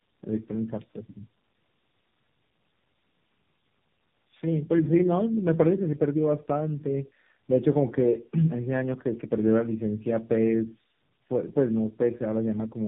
Electronic Arts. Sí, pues sí, no, me parece que sí perdió bastante. De hecho, como que ese año que, que perdió la licencia PES, fue, pues no, PES ahora se llama como